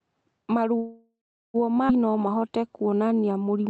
Maruo ma nomahote kuonania Mũrimũ